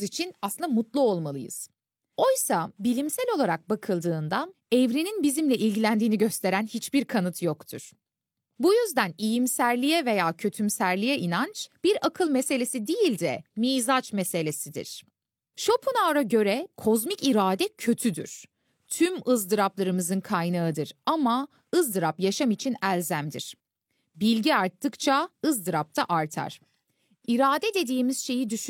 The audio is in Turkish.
için aslında mutlu olmalıyız. Oysa bilimsel olarak bakıldığında evrenin bizimle ilgilendiğini gösteren hiçbir kanıt yoktur. Bu yüzden iyimserliğe veya kötümserliğe inanç bir akıl meselesi değil de mizaç meselesidir. Schopenhauer'a göre kozmik irade kötüdür. Tüm ızdıraplarımızın kaynağıdır ama ızdırap yaşam için elzemdir. Bilgi arttıkça ızdırap da artar. İrade dediğimiz şeyi